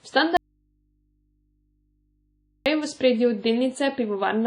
V standardni naprej v ospredju delnice Pivovarne